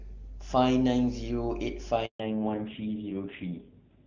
five nine Zero eight five nine one three Zero three